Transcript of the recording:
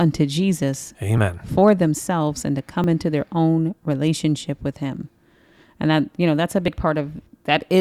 unto Jesus. Amen. For themselves and to come into their own relationship with him. And that, you know, that's a big part of that